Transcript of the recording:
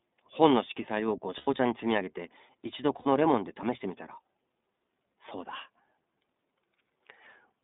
本の色彩をごちごちゃに積み上げて一度このレモンで試してみたらそうだ